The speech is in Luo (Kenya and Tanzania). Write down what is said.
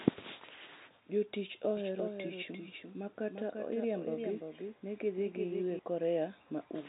Jotich ohero tich ma kata iriembogi ni gidhi giyue Korea ma